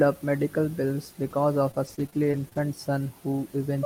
up medical bills because of a sickly infant son who eventually